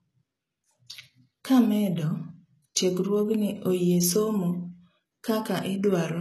Kamedo, tiegruogni oyie somo kaka idwaro